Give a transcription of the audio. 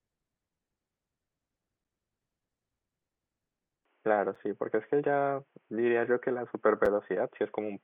Claro, sí, porque es que ya diría yo que la supervelocidad sí es como un